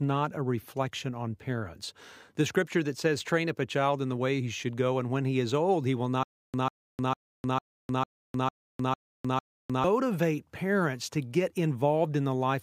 not a reflection on parents. The scripture that says, train up a child in the way he should go, and when he is old, he will not motivate parents to get involved in the life